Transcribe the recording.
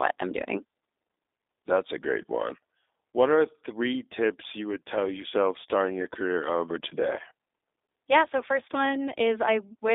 what I'm doing. That's a great one. What are three tips you would tell yourself starting your career over today? Yeah, so first one is I wish